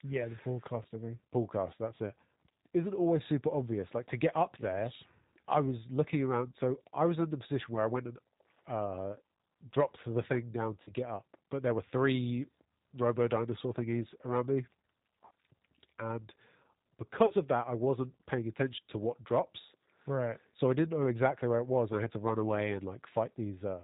Yeah, the pull caster thing. Pull cast, that's it. Isn't always super obvious. Like to get up there, yes. I was looking around. So I was in the position where I went and uh, dropped the thing down to get up, but there were three robo dinosaur thingies around me, and because of that, I wasn't paying attention to what drops. Right. So I didn't know exactly where it was, and I had to run away and like fight these uh,